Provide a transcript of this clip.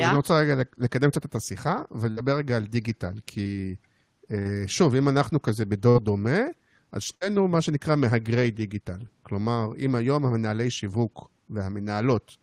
אז אני רוצה רגע לקדם קצת את השיחה, ולדבר רגע על דיגיטל, כי אה, שוב, אם אנחנו כזה בדור דומה, אז שנינו מה שנקרא מהגרי דיגיטל. כלומר, אם היום המנהלי שיווק והמנהלות